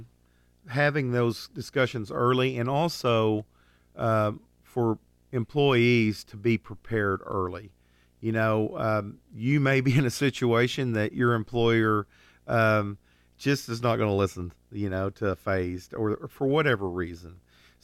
having those discussions early and also uh, for employees to be prepared early. You know, um, you may be in a situation that your employer um, just is not going to listen, you know, to phased or, or, for whatever reason.